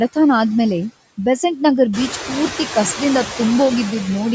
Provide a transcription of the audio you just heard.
marathon ಆದ್ಮೇಲೆ Besant Nagar beach ಪೂರ್ತಿ ಕಸದಿಂದ ತುಂಬೋಗಿದ್ದಿದ್‌ ನೋಡಿ